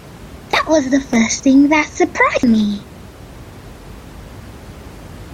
That was the first thing that surprised me.